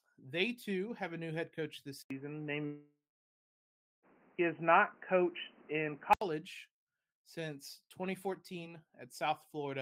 They too have a new head coach this season. Name He has not coached in college since 2014 at South Florida